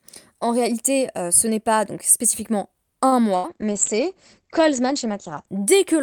en réalité, ce n'est pas spécifiquement un mois, mais c'est Colesman chez Makira. Dès que